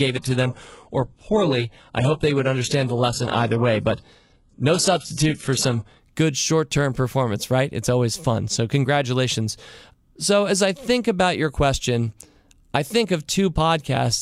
gave it to them or poorly, I hope they would understand the lesson either way. But no substitute for some good short term performance, right? It's always fun. So, congratulations. So, as I think about your question, I think of two podcasts